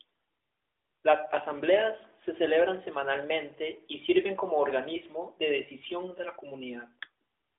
Las asambleas se celebran semanalmente y sirven como organismo de decisión de la comunidad.